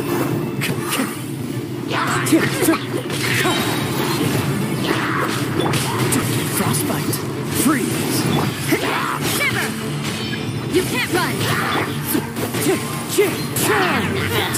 Come, come. Frostbite. Freeze. Shiver. You can't run.